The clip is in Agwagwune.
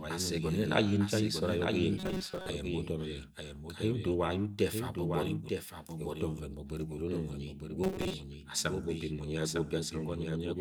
wa aye unung uye yẹ ga eyeng as nayn nẹ aye sọod aye ga eyeng aye mu udomo ye ga ye odo ma aye uto ẹfa gbogbon gwud uto oven gbọgbọri gwud unung unyi ga ubi asang ga ubi mu unye ga